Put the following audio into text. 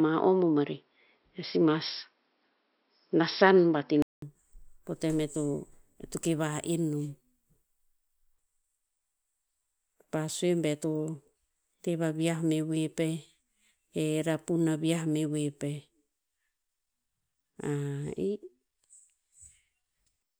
ama o bomarih, eo si mas, nasan bat ino, po tem e to- e to ke va'en nom. Pa sue be to, te vaviah me voe peh, e rapun avi'ah me voe peh.